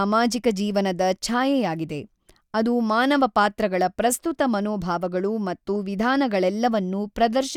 ಸಾಮಾಜಿಕ ಜೀವನದ ಛಾಯೆಯಾಗಿದೆ, ಅದು ಮಾನವ ಪಾತ್ರಗಳ ಪ್ರಸ್ತುತ ಮನೋಭಾವಗಳು ಮತ್ತು ವಿಧಾನಗಳೆಲ್ಲವನ್ನೂ